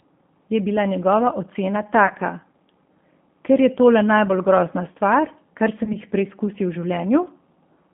je bila njegova ocena taka: 'Ker je tole najbolj grozna stvar, kar sem jih preizkusil v življenju,